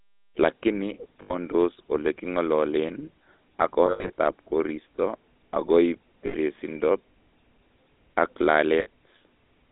Lakini bwandos eleking'ololen ak oretab koristo akoib teresindo ak laalet